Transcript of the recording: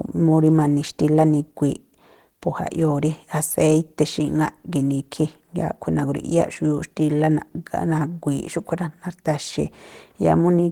mú rí ma̱ni̱ xtílá nigui̱i̱, po jaꞌyoo rí aséi̱te̱ xi̱ꞌŋáꞌ ginii ikhí, yáá a̱ꞌkhui̱ na̱grui̱ꞌyá xuyuuꞌ xtílá naꞌ nagui̱i̱ꞌ xúꞌkhui̱ rá, na̱rtaxi̱i̱. Yáá mú